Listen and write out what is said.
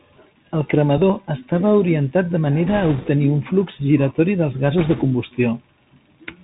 El cremador estava orientat de manera a obtenir un flux giratori dels gasos de combustió.